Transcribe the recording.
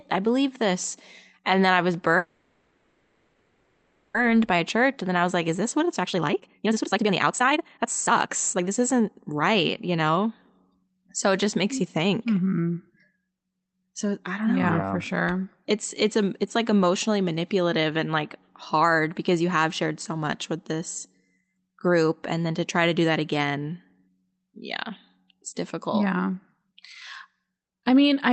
I believe this. And then I was burned by a church. And then I was like, is this what it's actually like? You know, is this what it's like to be on the outside? That sucks. Like, this isn't right, you know? So it just makes you think. Mm-hmm. So I don't know yeah, for sure. It's it's a it's like emotionally manipulative and like hard because you have shared so much with this group and then to try to do that again. Yeah. It's difficult. Yeah. I mean,